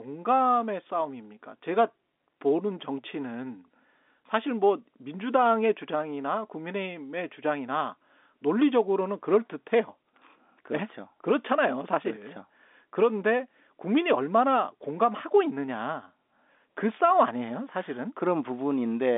공감의 싸움입니까? 제가 보는 정치는 사실 뭐 민주당의 주장이나 국민의힘의 주장이나 논리적으로는 그럴 듯해요. 예? 그렇죠. 네? 그렇잖아요, 사실. 그렇죠. 그런데 국민이 얼마나 공감하고 있느냐. 그 싸움 아니에요, 사실은? 그런 부분인데